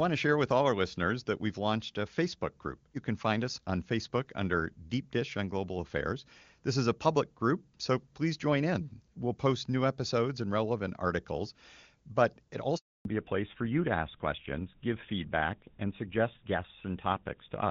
want to share with all our listeners that we've launched a Facebook group. You can find us on Facebook under Deep Dish on Global Affairs. This is a public group, so please join in. We'll post new episodes and relevant articles, but it also be a place for you to ask questions, give feedback, and suggest guests and topics to